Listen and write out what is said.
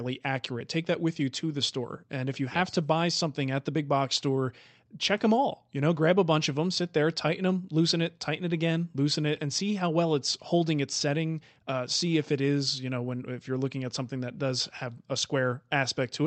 accurate, take that with you to the store. And if you have to buy something at the big box store, check them all. You know, grab a bunch of them, sit there, tighten them, loosen it, tighten it again, loosen it, and see how well it's holding its setting. Uh, see if it is, you know, when if you're looking at something that does have a square aspect to